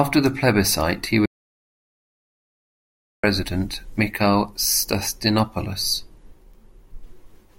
After the plebiscite, he was President, Michail Stasinopoulos.